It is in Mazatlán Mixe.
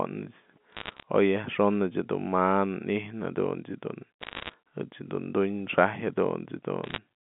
oy yajxon dun manë i'ijnä jadunt's yë dun ech je dun du'un xa'aj jadunt's yë dun